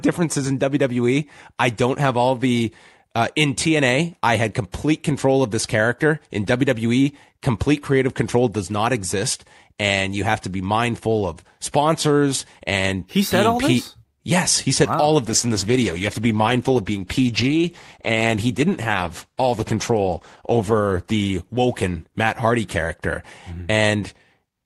differences in WWE. I don't have all the uh, in TNA, I had complete control of this character. In WWE, complete creative control does not exist, and you have to be mindful of sponsors and he said all P- this. Yes, he said wow. all of this in this video. You have to be mindful of being PG, and he didn't have all the control over the woken Matt Hardy character. Mm-hmm. And,